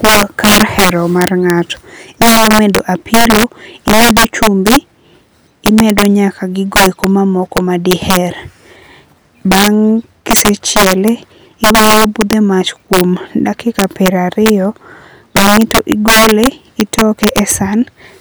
kar hero mar ng'ato. Inyalo bedo apilo, imedo chumbi. Imedo nyaka gigo eko mamoko madiher. Bang' kisechiele, iweyo obudho e mach kuom dakika piero ariyo. Bang'e to igole itoke e san